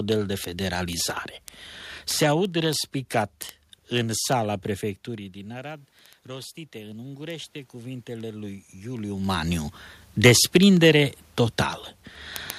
model de federalizare se aud răspicat în sala prefecturii din Arad, rostite în ungurește cuvintele lui Iuliu Maniu, desprindere totală.